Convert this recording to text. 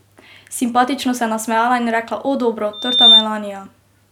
Simpatično se je nasmejala in rekla: 'O, dobro, torta Melanija ...